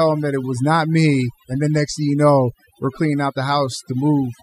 him that it was not me. And then next thing you know, we're cleaning out the house to move.